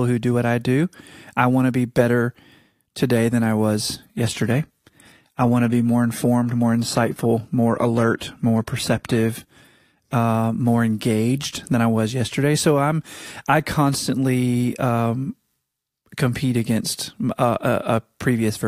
who do what I do. I want to be better today than I was yesterday. I want to be more informed, more insightful, more alert, more perceptive, uh, more engaged than I was yesterday. So I'm, I constantly um, compete against uh, a, a, previous